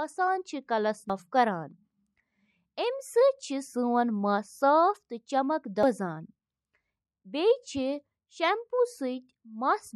استعمال کٔرتھ کھین